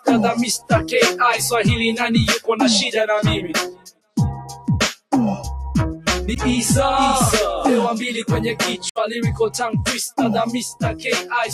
na Mr. KI Swahili nani yuko na shida na mimi ni Isa, Isa. Hewa mbili kwenye kichwa lyrical tongue twister the Mr. KI